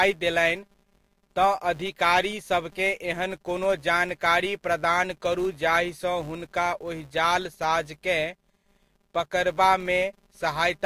पाइ देलनि, तँ अधिकारिसभकेँ एहन कोनो जानकारी प्रदान करू जाहिसँ हुनका ओहि जालसाज़के पकड़बामे सहायता